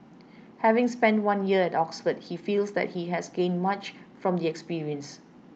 having spent one year at Oxford he feels that he has gained much from the experience